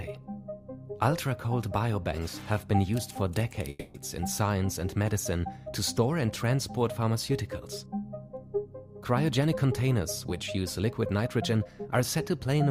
Ultra cold biobanks have been used for decades in science and medicine to store and transport pharmaceuticals. Cryogenic containers, which use liquid nitrogen, are said to play an